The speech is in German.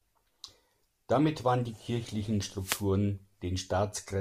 Damit waren die kirchlichen Strukturen den Staatsgrenzen